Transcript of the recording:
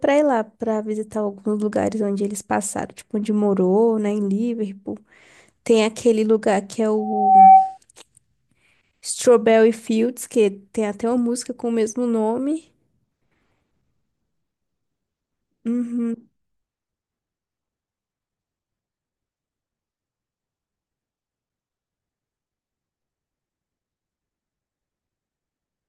pra ir lá, pra visitar alguns lugares onde eles passaram, tipo onde morou, né, em Liverpool. Tem aquele lugar que é o Strawberry Fields, que tem até uma música com o mesmo nome. Uhum,